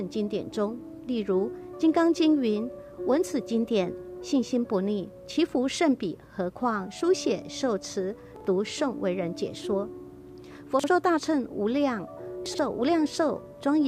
经典中。例如《金刚经》云：“闻此经典，信心不逆，祈福甚彼，何况书写受持，读诵为人解说。”佛说大乘无量。受无量寿庄